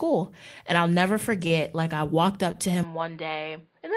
school. And I'll never forget, like I walked up to him one day, and this was like